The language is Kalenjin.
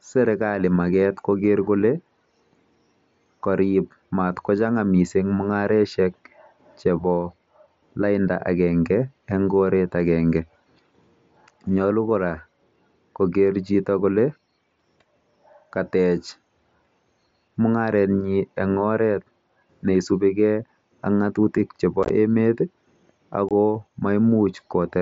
karip matkochang'a missing' mung'aroshek che po lainda agenge eng' koret agenge. Nyalu kora koker chito kole katech mung'aretnyi eng' oret ne isupi ak ng'atutik chepo emet i, ako maimuch